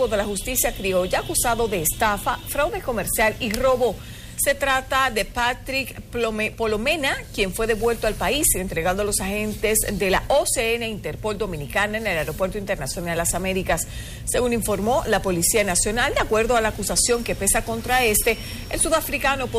de la justicia criolla acusado de estafa, fraude comercial y robo. Se trata de Patrick Polomena, quien fue devuelto al país y entregado a los agentes de la OCN Interpol Dominicana en el Aeropuerto Internacional de las Américas. Según informó la Policía Nacional, de acuerdo a la acusación que pesa contra este, el sudafricano